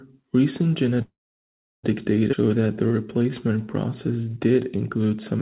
recent genetic data show that the replacement process did include some